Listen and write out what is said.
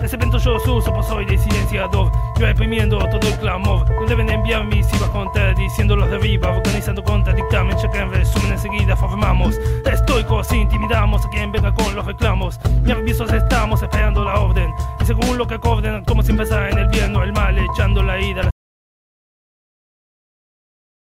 De evento yo los uso, pues soy silenciador Yo reprimiendo todo el clamor. No deben enviar misivas contra diciéndolos de arriba, organizando contra dictamen, ya que en resumen enseguida formamos. Estoicos intimidamos a quien venga con los reclamos. Y nerviosos estamos esperando la orden según lo que cobren, como sin pensar en el bien o el mal, echando la ida a la